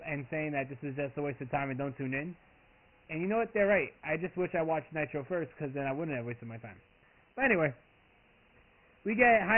and saying that this is just a waste of time and don't tune in. And you know what? They're right. I just wish I watched Nitro first because then I wouldn't have wasted my time. But anyway, we get